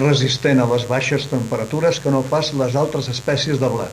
resistent a les baixes temperatures que no pas les altres espècies de blat.